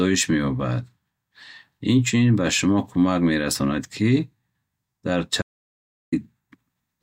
афзоиш меёбад. Инчунин ин ба шумо кӯмак мерасонад, ки дар